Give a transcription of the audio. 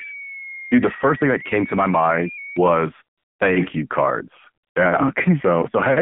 Dude, the first thing that came to my mind was thank you cards. Yeah. Okay. So, so hang